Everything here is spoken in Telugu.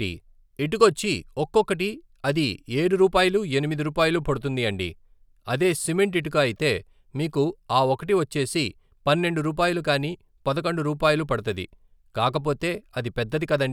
ఇటుకొచ్చి ఒక్కొక్కటి అది ఏడు రూపాయలు ఎనిమిది రూపాయలు పడుతుంది అండి అదే సిమెంట్ ఇటుక అయితే మీకు ఆ ఒకటి వచ్చేసి పన్నెండు రూపాయలు కానీ పదకొండు రూపాయలు పడతది కాకపోతే అది పెద్దది కదండీ